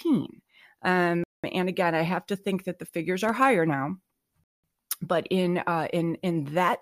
Um, and again, I have to think that the figures are higher now, but in uh, in in that